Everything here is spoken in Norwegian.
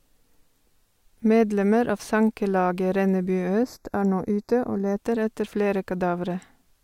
Medlemmer av sankelaget Rennebu Øst er nå ute og leter etter flere kadavre.